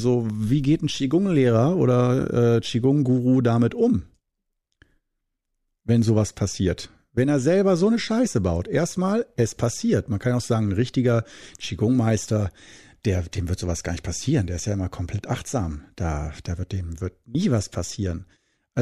so wie geht ein Qigong-Lehrer oder äh, Qigong-Guru damit um, wenn sowas passiert? wenn er selber so eine Scheiße baut. Erstmal, es passiert. Man kann auch sagen, ein richtiger Qigong-Meister, dem wird sowas gar nicht passieren. Der ist ja immer komplett achtsam. Da, da wird dem wird nie was passieren.